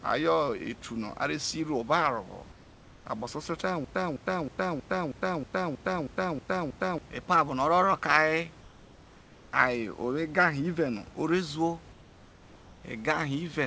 hayo etu no a re si ruō ovao akpo soso te rue epovo na oro ke aye, aye o wo egein ho ive no o re zuo eganho ive